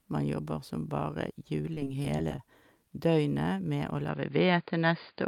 Man jobber som bare juling hele døgnet med å lage ved til neste år.